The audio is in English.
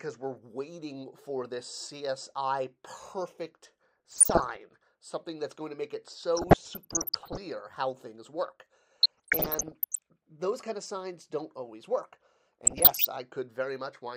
because we're waiting for this CSI perfect sign, something that's going to make it so super clear how things work. And those kind of signs don't always work. And yes, I could very much wind